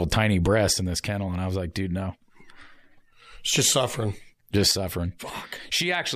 tiny breaths in this kennel. And I was like, dude, no. It's just suffering. Just suffering. Fuck. She actually